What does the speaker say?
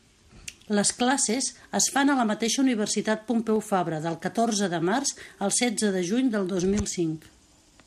Les classes es fan a la mateixa Universitat Pompeu Fabra del catorze de març al setze de juny del dos mil cinc.